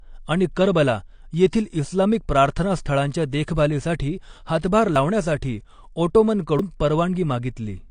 आणि करबला येथील इस्लामिक प्रार्थनास्थळांच्या देखभालीसाठी हातभार लावण्यासाठी ओटोमनकडून परवानगी मागितली.